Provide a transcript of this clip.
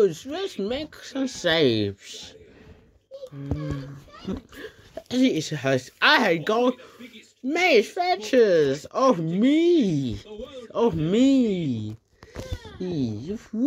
Let's make some saves. Mm. Mm-hmm. This has, I had gone many fetches of me. Of me.